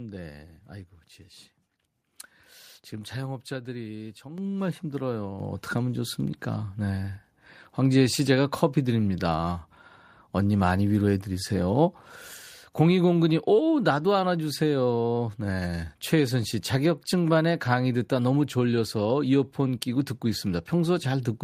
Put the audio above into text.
싶은데. 아이고, 지혜씨. 지금 자영업자들이 정말 힘들어요. 어떡하면 좋습니까? 네. 황지혜 씨, 제가 커피 드립니다. 언니 많이 위로해 드리세요. 0209님, 오, 나도 안아주세요. 네. 최혜선 씨, 자격증반에 강의 듣다 너무 졸려서 이어폰 끼고 듣고 있습니다. 평소 잘 듣고